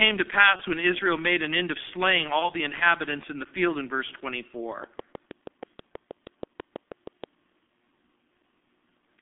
came to pass when Israel made an end of slaying all the inhabitants in the field in verse 24